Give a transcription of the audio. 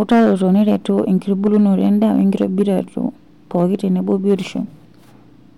utaroto neretoo enkitubulunoto enda wenkitobiraroto pooki tenebo biotisho